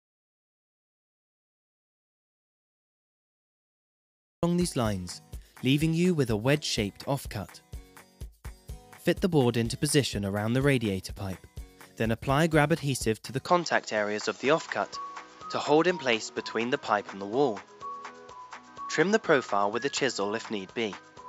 along these lines, leaving you with a wedge-shaped offcut. Fit the board into position around the radiator pipe, then apply grab adhesive to the contact areas of the offcut to hold in place between the pipe and the wall. Trim the profile with a chisel if need be.